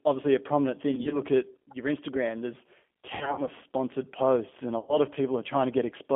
obviously a prominent thing. You look at your Instagram. There's countless sponsored posts, and a of people are trying to get